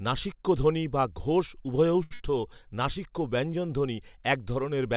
নাসিক্যধ্বনি বা ঘোষ উভয়ৌষ্ঠ্য নাসিক্য ব্যঞ্জনধ্বনি এক ধরনের